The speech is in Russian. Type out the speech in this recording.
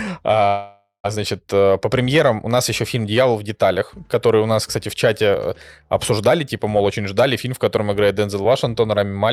А, значит, э, по премьерам у нас еще фильм «Дьявол в деталях», который у нас, кстати, в чате э, обсуждали, типа, мол, очень ждали фильм, в котором играет Дензел Вашингтон, Рами Малик